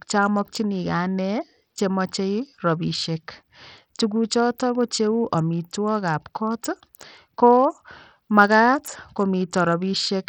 chamokchinigei ane chemochei rapishek tukuchoto kocheu omitwokab koot komakat komito rapishek